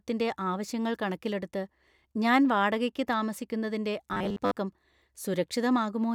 ആവശ്യങ്ങൾ കണക്കിലെടുത്ത് ഞാൻ വാടകയ്‌ക്ക് താമസിക്കുന്നതിന്‍റെ അയല്‍പക്കം സുരക്ഷിതമാകുമോ